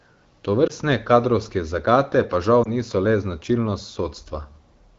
Tovrstne kadrovske zagate pa žal niso le značilnost sodstva.